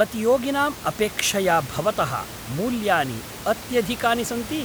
प्रतियोगिनां अपेक्षया भवतः मूल्यानि अत्यधिकानि सन्ति।